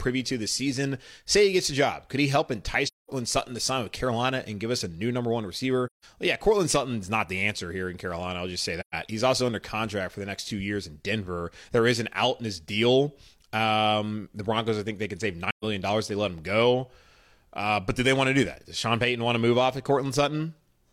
privy to this season? Say he gets the job. Could he help entice Courtland Sutton to sign with Carolina and give us a new number one receiver? Well, yeah, Courtland Sutton's not the answer here in Carolina. I'll just say that. He's also under contract for the next two years in Denver. There is an out in his deal um, the Broncos, I think they could save $9 million. They let him go. Uh, but do they want to do that? Does Sean Payton want to move off at Courtland Sutton?